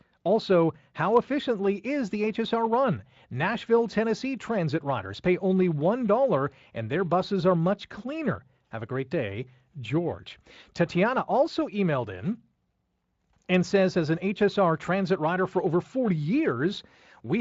Also, how efficiently is the HSR run? Nashville, Tennessee transit riders pay only $1 and their buses are much cleaner. Have a great day, George. Tatiana also emailed in and says, as an HSR transit rider for over 40 years, we